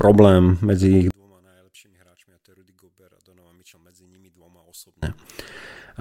problém medzi ich dvoma najlepšími hráčmi a to je Rudy Gober a Donovan Mitchell medzi nimi dvoma osobne.